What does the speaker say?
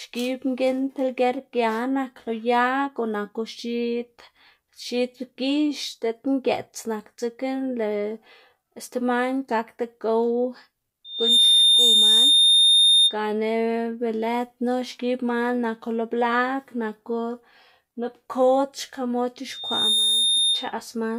xgib mginn ti lger gia nak lo yag o naku x̱id x̱id gix, diꞌt ngëꞌts nak dzekna lëꞌ sti man gakda gow guꞌn xgu man gana be lëdnu xgib man naku lo blag, naku lo pkodz xka mod c̲h̲ixkwaꞌ man xipchaꞌs man,